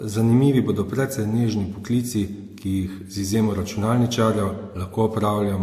zanimivi bodo precej nežni poklici, ki jih, z izjemo računalničarjev, lahko opravljamo